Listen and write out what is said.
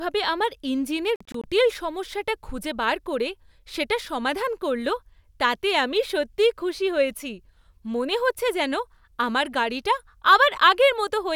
যেভাবে আমার ইঞ্জিনের জটিল সমস্যাটা খুঁজে বার করে সেটা সমাধান করল তাতে আমি সত্যিই খুশি হয়েছি; মনে হচ্ছে যেন আমার গাড়িটা আবার আগের মতো হয়ে